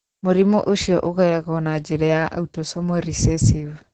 Mũrimũ ũcio ũgayagwo na njĩra ya autosomal recessive.